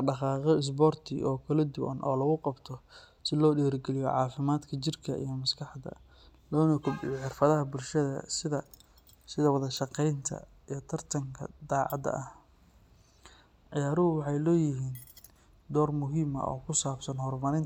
dhaqdhaqaaqyo isboorti oo kala duwan oo lagu qabto si loo dhiirrigeliyo caafimaadka jirka iyo maskaxda, loona kobciyo xirfadaha bulshada sida wada shaqaynta iyo tartanka daacadda ah. Ciyaaruhu waxay leeyihiin door muhiim ah oo ku saabsan horumarinta